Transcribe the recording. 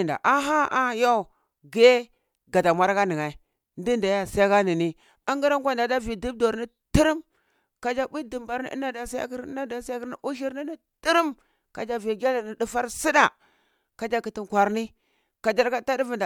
da, aha a yo gye gata moarka ninye dindeye siyaka nini angra kwa dai vi dipdorni tirim kazja bui dimbarni inada siyakir inada siyakir uhirnini turim kazja vi gyalirni dufar suɗah kazja kiti kwarni ka zilika ta ɗuvunda